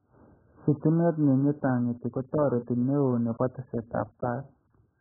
Sitimet neng�etang�eti koteret newo nebo tesetaab tai